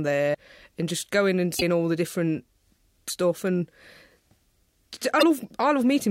there, and just going and seeing all the different stuff and and love I love meeting